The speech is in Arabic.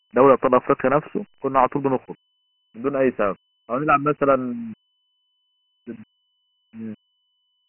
الدوري ابطال افريقيا نفسه كنا على طول بنخرج من دون اي سبب او نلعب مثلا مم.